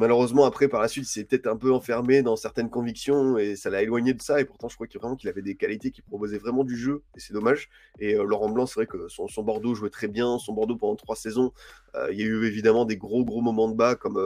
malheureusement, après, par la suite, il s'est peut-être un peu enfermé dans certaines convictions et ça l'a éloigné de ça. Et pourtant, je crois qu'il vraiment qu'il avait des qualités qui proposaient vraiment du jeu et c'est dommage. Et euh, Laurent Blanc, c'est vrai que son, Bordeaux jouait très bien. Son Bordeaux pendant trois saisons, euh, il y a eu évidemment des gros gros moments de bas comme